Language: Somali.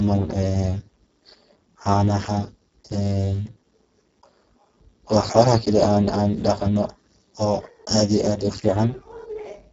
camal ee caanaha ee waa xoolaha kali aan dhaqano oo aad iyo aad u fican